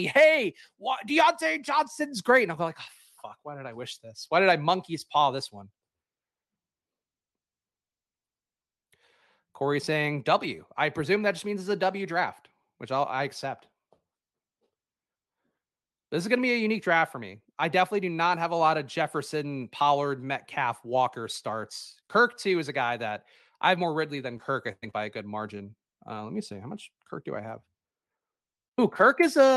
me, "Hey, what, Diontae Johnson's great," and I'm like, oh, "Fuck, why did I wish this? Why did I monkey's paw this one?" Corey saying W. I presume that just means it's a W draft, which I'll, I accept. This is going to be a unique draft for me. I definitely do not have a lot of Jefferson, Pollard, Metcalf, Walker starts. Kirk, too, is a guy that I have more Ridley than Kirk, I think, by a good margin. Uh, let me see. How much Kirk do I have? Ooh, Kirk is uh,